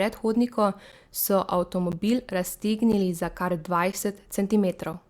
predhodniku, so avtomobil raztegnili za kar dvajset centimetrov.